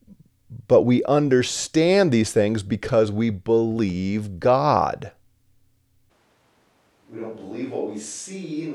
but we understand these things because we believe God. We don't believe what we see and what,